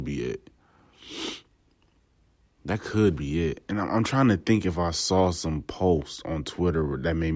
be it. That could be it. And I'm trying to think if I saw some posts on Twitter that made